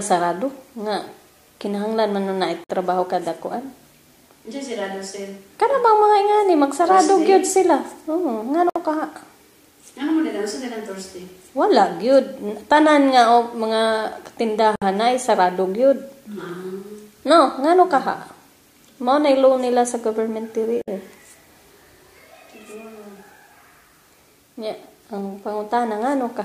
sarado. Nga, kinahanglan man nun na itrabaho kada kuan. Diyan sirado sir. Kana bang mga ingani, magsarado gyud sila. Oo, nga nung kaha. Ano mo nila, sa nilang Thursday? Wala, gyud. Tanan nga o mga tindahan na sarado gyud. Hmm. No, nga nung kaha. Mao na loan nila sa government diri eh. Nya, yeah. ang pangutana nga no